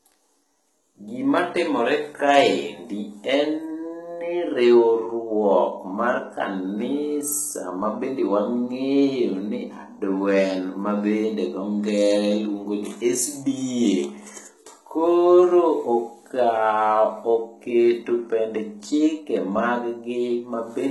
Gimatimore kaendi en ni riwruok mar kanisa mabende wang'eyo ni Adwen mabende dho ngere luongo ni SDA. Koro oketo pend chike mag gi ma bende